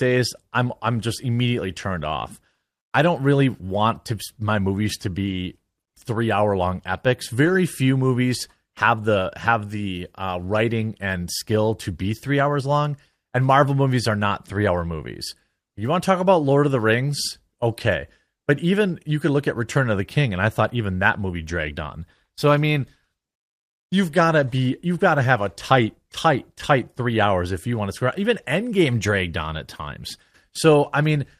days, I'm I'm just immediately turned off. I don't really want to, my movies to be three hour long epics. Very few movies have the have the uh, writing and skill to be three hours long. And Marvel movies are not three hour movies. You want to talk about Lord of the Rings? Okay. But even you could look at Return of the King, and I thought even that movie dragged on. So I mean, you've got to be you've got to have a tight tight tight three hours if you want to score even endgame dragged on at times so i mean